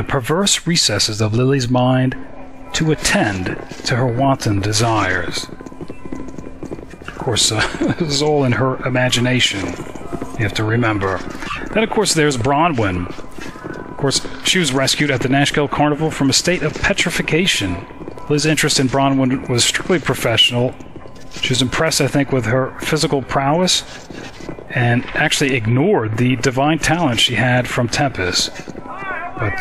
perverse recesses of Lilly's mind, to attend to her wanton desires course, uh, this is all in her imagination. You have to remember. Then, of course, there's Branwen. Of course, she was rescued at the Nashkel Carnival from a state of petrification. Liz's interest in Branwen was strictly professional. She was impressed, I think, with her physical prowess and actually ignored the divine talent she had from Tempus. But